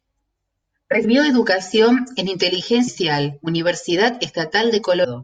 Recibió educación en lA Universidad Estatal de Colorado.